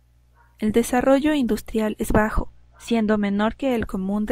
El desarrollo industrial es bajo, siendo menor que el común